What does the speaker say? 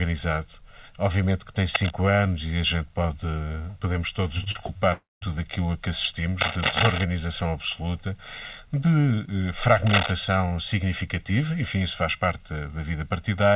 desorganizado, Obviamente que tem cinco anos e a gente pode, podemos todos desculpar muito daquilo a que assistimos, de desorganização absoluta, de eh, fragmentação significativa, enfim, isso faz parte da vida partidária.